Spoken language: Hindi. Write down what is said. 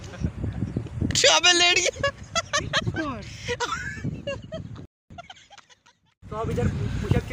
भाई लेट गया तो अब इधर पुशअप